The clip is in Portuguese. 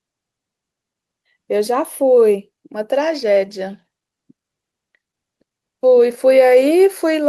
Eu já fui, uma tragédia. Fui, fui aí, fui